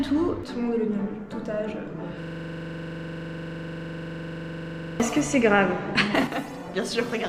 tout. Tout le monde est le même, tout âge, est-ce que c'est grave bien sûr